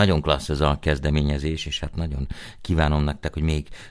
Nagyon klassz ez a kezdeményezés, és hát nagyon kívánom nektek, hogy még